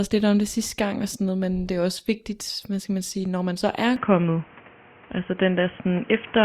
også lidt om det sidste gang og sådan noget, men det er også vigtigt, hvad skal man sige, når man så er kommet, altså den der sådan efter